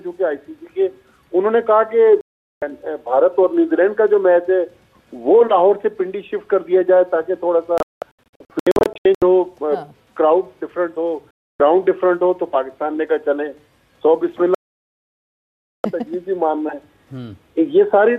जो कि आईसीसी के उन्होंने कहा कि भारत और न्यूजीलैंड का जो मैच है वो लाहौर से पिंडी शिफ्ट कर दिया जाए ताकि थोड़ा सा फ्लेवर चेंज हो हाँ। क्राउड डिफरेंट हो ग्राउंड डिफरेंट हो तो पाकिस्तान ने कहा चले सो तो बिस्मिल्ला ये तजवीज भी मान रहे हैं हम्म। ये सारी